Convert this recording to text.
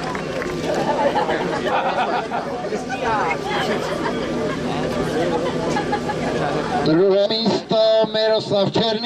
Druhé místo Miroslav Černý.